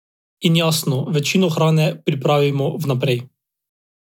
In, jasno, večino hrane pripravimo vnaprej.